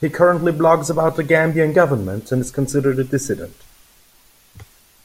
He currently blogs about the Gambian government and is considered a "dissident".